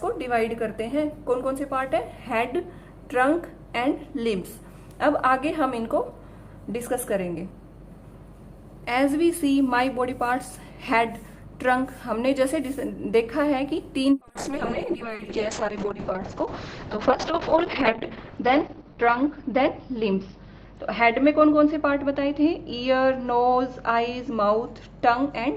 को डिवाइड करते हैं कौन कौन से पार्ट है हेड ट्रंक एंड लिम्स अब आगे हम इनको डिस्कस करेंगे as we see my body parts head trunk हमने जैसे देखा है कि तीन पार्ट्स में हमने डिवाइड किया है सारे बॉडी पार्ट्स को तो first of all head then trunk then limbs तो हेड में कौन कौन से पार्ट बताए थे ear nose eyes mouth tongue and